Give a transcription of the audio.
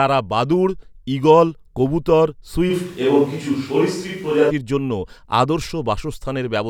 তারা বাদুড়, ঈগল, কবুতর, সুইফট এবং কিছু সরীসৃপ প্রজাতির জন্য আদর্শ বাসস্থানের